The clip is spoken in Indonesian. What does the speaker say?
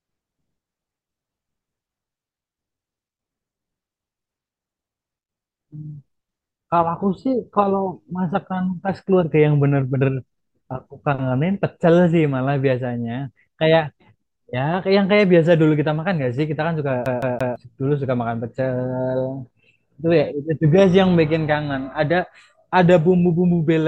Kalau aku sih, kalau masakan khas keluarga yang bener-bener aku kangenin, pecel sih malah biasanya. Kayak ya, kayak yang kayak biasa dulu kita makan gak sih? Kita kan suka dulu suka makan pecel. Itu ya, itu juga sih yang bikin kangen. Ada ada bumbu-bumbu